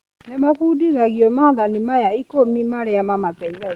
Nĩ mabundithagio maathani maya ikũmi marĩa mamateithagia.